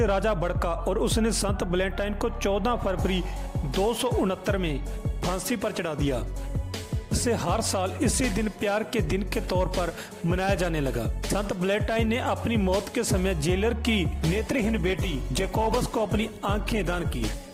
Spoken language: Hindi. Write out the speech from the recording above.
राजा भड़का और उसने संत बलेंटाइन को 14 फरवरी दो में फांसी पर चढ़ा दिया से हर साल इसी दिन प्यार के दिन के तौर पर मनाया जाने लगा संत ब्लेटाइन ने अपनी मौत के समय जेलर की नेत्रहीन बेटी जेकोबस को अपनी आंखें दान की